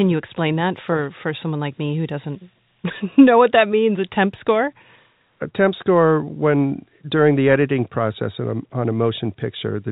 can you explain that for for someone like me who doesn't know what that means? A temp score? A temp score when during the editing process on a, on a motion picture, the